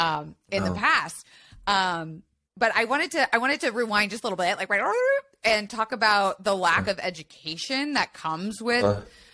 um, in no. the past. Um, but I wanted to I wanted to rewind just a little bit, like right and talk about the lack of education that comes with uh,